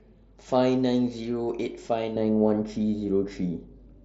five nine Zero eight five nine one three Zero three